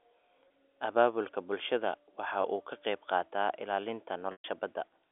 Abaabulka bulshadu waxa uu ka qayb qaataa ilaalinta nolosha badda.